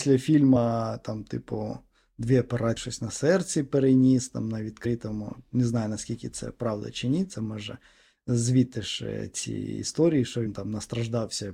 після фільму, там, типу, дві операції щось на серці переніс, там на відкритому. Не знаю наскільки це правда чи ні, це може звідти ж е, ці історії, що він там настраждався